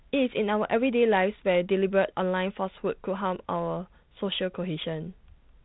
IT is in our everyday lives where deliberate online falsehoods could harm our social cohesion